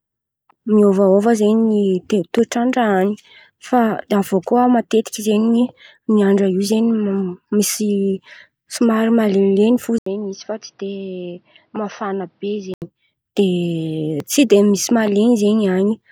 miôva hôva zen̈y ny toetran-dra an̈y fa avô koa matetiky zen̈y ny andra io zen̈y misy somary malen̈ilen̈y fo zen̈y izy tsy de mafana be zen̈y de tsy de misy malen̈y zen̈y an̈y,